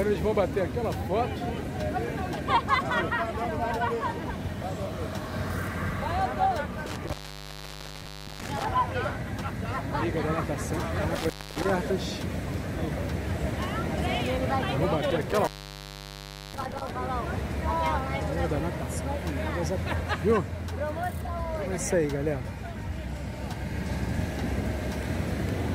eles vão bater aquela foto. Liga da natação em abertas. Vamos bater Liga da natação em águas abertas. Viu? Promoção. É isso aí, galera.